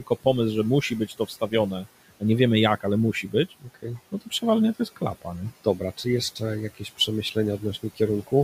tylko pomysł, że musi być to wstawione, a nie wiemy jak, ale musi być, okay. no to przeważnie to jest klapa. Nie? Dobra, czy jeszcze jakieś przemyślenia odnośnie kierunku?